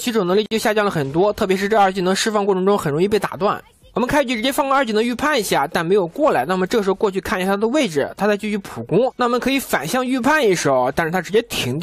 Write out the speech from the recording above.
起手能力就下降了很多，特别是这二技能释放过程中很容易被打断。我们开局直接放个二技能预判一下，但没有过来，那么这时候过去看一下他的位置，他再继续普攻，那我们可以反向预判一手，但是他直接停